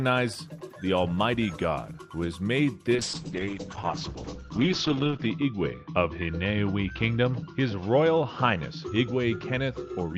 recognize the Almighty God who has made this day possible. We salute the Igwe of Nnewi Kingdom, His Royal Highness Igwe Kenneth